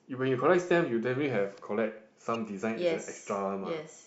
you when you collect stamps you definitely have collect some designs as a extra one mah